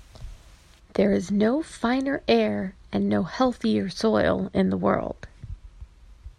There is no finer air and no healthier soil in the world